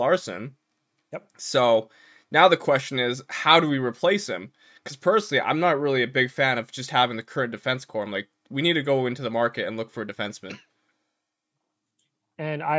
Larsson. Yep. So now the question is, how do we replace him? Because personally, I'm not really a big fan of just having the current defense core. I'm like, we need to go into the market and look for a defenseman. And I